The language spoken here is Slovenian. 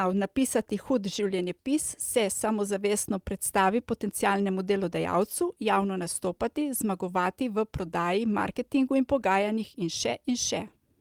znal napisati hud življenjepis, se samozavestno predstaviti potencialnemu delodajalcu, javno nastopati, zmagovati v prodaji, marketingu in pogajanjih in še in še.